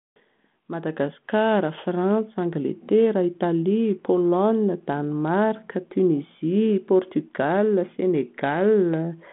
Madagasikara, Frantsa, Angletera, Italia, Pologne, Danemarka, Tunisia, Portugal, Senegal